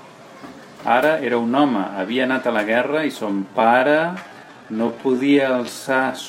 Ara era un home; havia anat a la guerra, i son pare no podia alçar